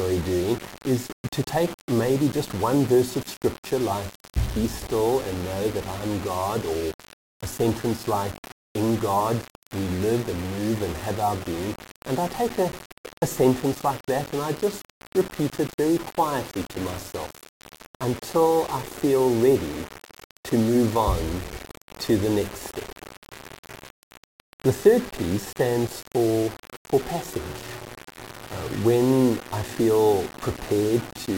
doing is to take maybe just one verse of scripture, like be still and know that I'm God, or a sentence like in God we live and move and have our being. And I take a, a sentence like that and I just repeat it very quietly to myself until I feel ready to move on to the next step. The third P stands for, for passage. Uh, when I feel prepared